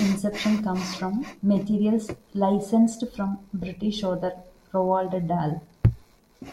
inception comes from materials licensed from British author Roald Dahl.